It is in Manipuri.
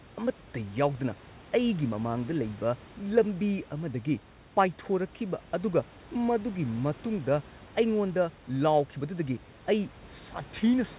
ꯑꯃꯠꯇ ꯌꯥꯎꯗꯅ ꯑꯩꯒꯤ ꯃꯃꯥꯡꯗ ꯂꯩꯕ ꯂꯝꯕꯤ ꯑꯃꯗꯒꯤ ꯄꯥꯏꯊꯣꯔꯛꯈꯤꯕ ꯑꯗꯨꯒ ꯃꯗꯨꯒꯤ ꯃꯇꯨꯡꯗ ꯑꯩꯉꯣꯟꯗ ꯂꯥꯎꯈꯤꯕꯗꯨꯗꯒꯤ ꯑꯩ ꯁꯥꯊꯤꯅ